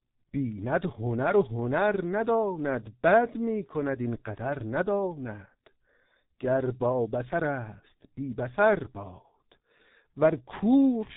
بیند هنر و هنر نداند بد میکند این قدر نداند گر با بسر است بی بسر باد ور کور